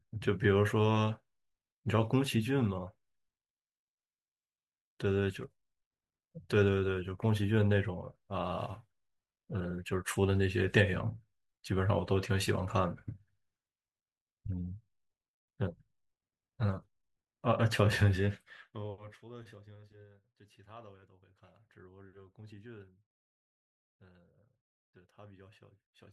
就比如说，你知道宫崎骏吗？对对，就对对对，就宫崎骏那种啊。嗯，就是出的那些电影，基本上我都挺喜欢看的。嗯，对，嗯，啊，啊小清新，我我除了小清新，就其他的我也都会看，只不过这个宫崎骏，呃，对，他比较小小